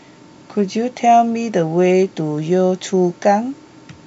could you tell me the way to Yio Chu Kang